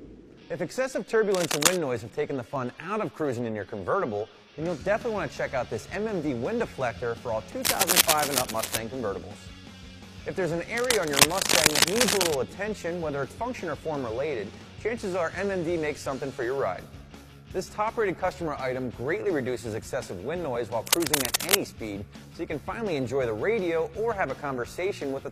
If excessive turbulence and wind noise have taken the fun out of cruising in your convertible, then you'll definitely want to check out this MMD wind deflector for all 2005 and up Mustang convertibles. If there's an area on your Mustang that needs a little attention, whether it's function or form related, chances are MMD makes something for your ride. This top-rated customer item greatly reduces excessive wind noise while cruising at any speed, so you can finally enjoy the radio or have a conversation with the